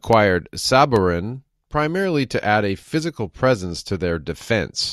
acquired Sabourin primarily to add a physical presence to their defence.